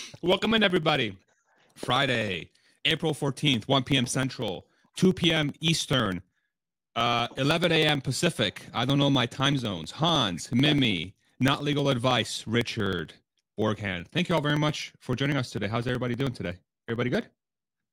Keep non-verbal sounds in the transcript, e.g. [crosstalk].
[laughs] Welcome in, everybody. Friday, April 14th, 1 p.m. Central, 2 p.m. Eastern, uh, 11 a.m. Pacific. I don't know my time zones. Hans, Mimi, Not Legal Advice, Richard, Borghand. Thank you all very much for joining us today. How's everybody doing today? Everybody good?